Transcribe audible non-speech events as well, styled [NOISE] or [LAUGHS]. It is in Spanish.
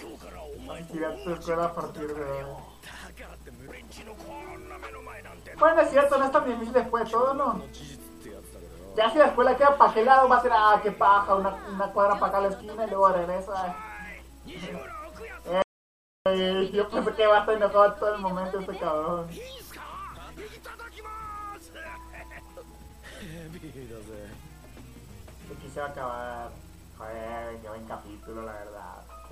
Tirar tu escuela a partir de Bueno, es cierto, no es tan difícil después de todo, ¿no? Ya si la escuela queda para qué lado, va a ser, ah, qué paja, una, cuadra para acá a la esquina y luego regresa. Eh. [LAUGHS] yo pensé que va a estar enojado todo el momento este cabrón. Aquí [LAUGHS] eh. se va a acabar. Joder, qué buen capítulo, la verdad.